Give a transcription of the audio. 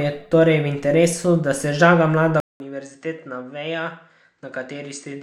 je torej v interesu, da se žaga mlada univerzitetna veja, na kateri